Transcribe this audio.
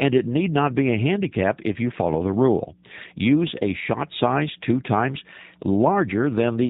and it need not be a handicap if you follow the rule. Use a shot size two times larger than the